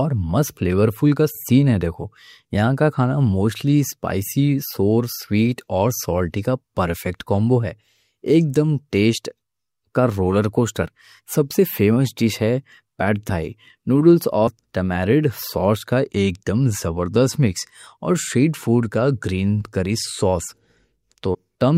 اور مست فلیورفُل کا سین ہے، دیکھو یہاں کا کھانا موستلی اسپائسی، سور، سویٹ اور سالٹی کا پرفیکٹ کومبو ہے ایک دم ٹیسٹ کا رولر کوسٹر سب سے فیمس ڈِش ہے پیڈ تھائی نوڈلز اور ٹامرِنڈ سوس کا ایک دم زبردست مکس، اور گرین کری سوس تو ٹَم